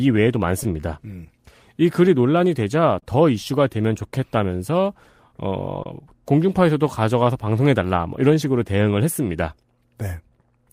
이 외에도 많습니다. 음. 이 글이 논란이 되자 더 이슈가 되면 좋겠다면서 어, 공중파에서도 가져가서 방송해달라 뭐 이런 식으로 대응을 했습니다. 네.